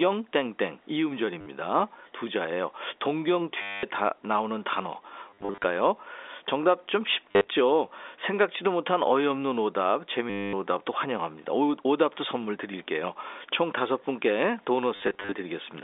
땡땡 이음절입니다. 두자예요. 동경 뒤에 다 나오는 단어 뭘까요? 정답 좀 쉽겠죠. 생각지도 못한 어이없는 오답, 재밌는 오답도 환영합니다. 오, 답도 선물 드릴게요. 총 다섯 분께 도넛 세트를 드리겠습니다.